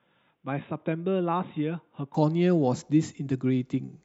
by September last year her cornea was disintegrating